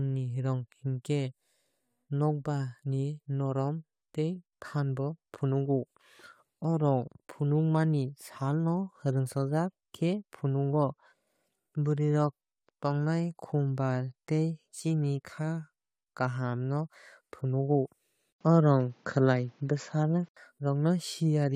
ni rong hinjhe nokbar ni norom tei fan no funogo. O rong fung ni sal no rangchakwai khe funogo barwui tongnai khum bubar tei chini kha kaham no phunogo. O rong kwlui bwsa rok siyahai